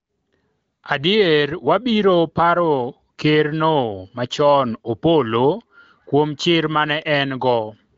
Adier, wabiro paro ker no machon Opollo kuom chir mane en go